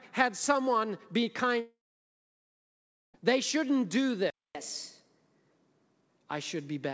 had someone be kind They shouldn't do this. I should be